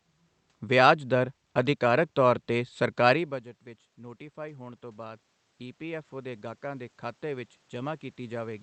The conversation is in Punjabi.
ਵਿਆਜ ਦਰ ਅਧਿਕਾਰਤ ਤੌਰ ਤੇ ਸਰਕਾਰੀ ਬਜਟ ਵਿਚ ਨੋਟੀਫਾਈ ਹੋਣ ਤੋਂ ਬਾਅਦ ਈਪੀਐਫਓ ਦੇ ਗਾਹਕਾਂ ਦੇ ਖਾਤੇ ਵਿੱਚ ਜਮਾ ਕੀਤੀ ਜਾਵੇਗੀ।